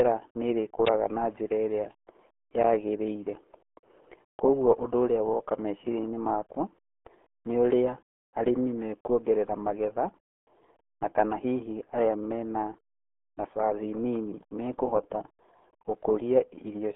nĩ ĩrĩkũraga na njĩra ĩrĩa yagĩrĩire, koguo ũndũ ũrĩa woka meciria-inĩ makwa, nĩ ũrĩa arĩmi mekwongerera magetha, na kana hihi arĩa mena nabathi nini nĩ mekũhota gũkũria irio